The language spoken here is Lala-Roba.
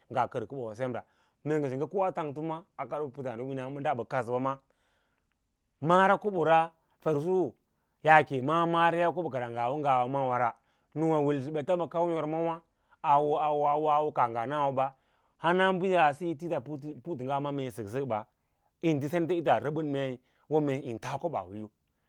ngah kən kobo wa sem ra mee ngə sengge koa tangto ma an kad puttadiga wina bəda bə kadəwa ma mara kobo ra fer luso yaake maa mára kobo kəra nga líwâ maa wara nûwâ wilsə ma kau yorma wa awo awe awo kaa nga nawaso ba hana bə yaasa yi tisa putu ngawa maa man yin sək sək ɓa ə nɗə sen ts ta nələv twa ko ba wííyə,